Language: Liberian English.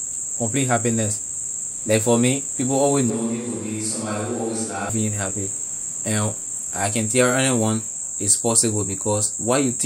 complete happiness like for me people alway know me to be somebody who always laughing happy and I can tell anyone is possible because what you